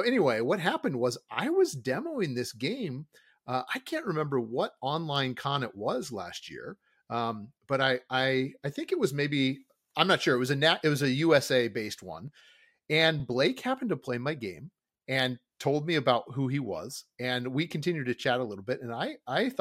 anyway what happened was i was demoing this game uh, i can't remember what online con it was last year um, but I, I I think it was maybe I'm not sure. It was a nat, it was a USA based one, and Blake happened to play my game, and told me about who he was and we continued to chat a little bit and i i